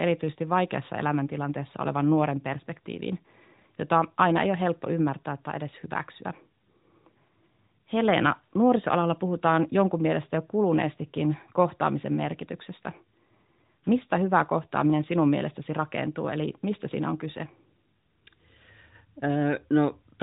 erityisesti vaikeassa elämäntilanteessa olevan nuoren perspektiiviin, jota aina ei ole helppo ymmärtää tai edes hyväksyä. Helena, nuorisoalalla puhutaan jonkun mielestä jo kuluneestikin kohtaamisen merkityksestä – Mistä hyvä kohtaaminen sinun mielestäsi rakentuu, eli mistä siinä on kyse? no